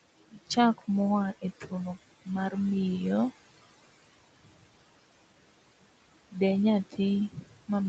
chak moa e thuno mar miyo de nyathi mami